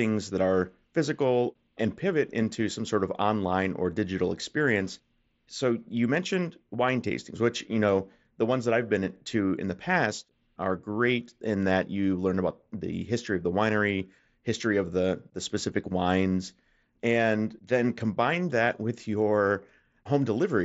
things that are physical and pivot into some sort of online or digital experience. So you mentioned wine tastings, which, you know, the ones that I've been to in the past are great in that you learn about the history of the winery, history of the, the specific wines, and then combine that with your home delivery,